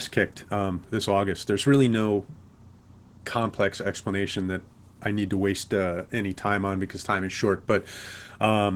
kicked um, this August. There's really no complex explanation that I need to waste uh, any time on because time is short. But um,